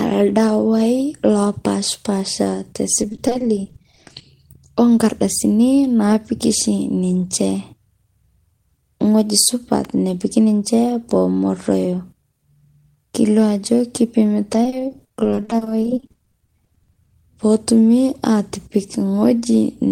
ldewai laapashpasha te sipitali o nkaardasini napiiki shii ninchee o ng'oji supaat nepiiki ninchee poo moroyoo. Keleo ajoo keipimitai kuloo ldewai poo etuumi apiik ng'oji